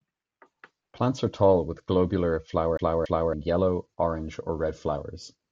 Plants are tall with globular flower having yellow, orange, or red flowers.